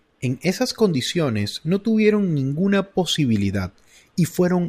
En esas condiciones, no tuvieron ninguna posibilidad y fueron